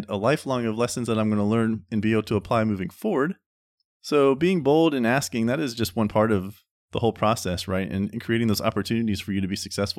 a lifelong of lessons that I'm going to learn and be able to apply moving forward. So, being bold and asking, that is just one part of the whole process, right? And, and, creating those opportunities for you to be successful.